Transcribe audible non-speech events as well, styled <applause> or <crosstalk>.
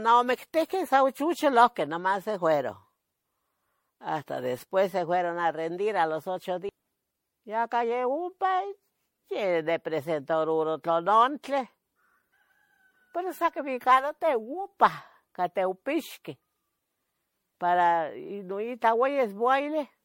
omonamictihqueh sa ochochcolohqueh, nomas se fueron, hasta después se fueron a rendir a los ocho dí, yacah yeh ompa ya nipresentaroua notlalantleh <noise> pero sa qubica noteopa, ca noteopixqueh para tlanah itlah inois buaileh,